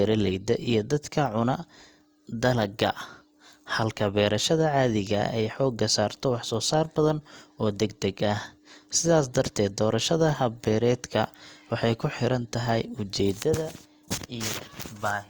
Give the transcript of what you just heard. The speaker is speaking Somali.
beeraleyda iyo dadka cuna dalagga, halka beerashada caadiga ah ay xoogga saarto wax-soo-saar badan oo degdeg ah. Sidaas darteed, doorashada hab beereedka waxay ku xiran tahay ujeeddada iyo baahida